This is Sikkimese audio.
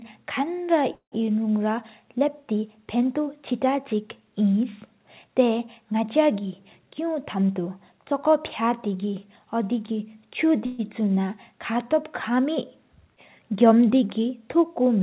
ན་ཅན་ཀན་ར་ཨིན་རུང་ར། ལབ་ཏེ་ཕཎ་ཏུ་ཆེ་ཏག་ཆི་ཨིན། ཏེ་་ནག་ཆ་གི་ཀུང་ཐམ་ཐུ་ཆོ་བོ་ཕྱ་ཏེ་གི་། ཨོ་དི་གི་ཆུ་དི་ཆུ་ན་ཁ་ཏུབ་ཁ་མི་གོ་ན་དེགི།